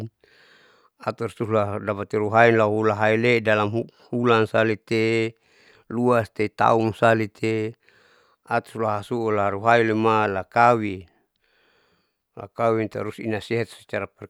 atausula dapati ruhain lahula hainle dalam ulansalite luatetaun salite atula asuhula rohailema lakawin, lakawin tarus inasehat secara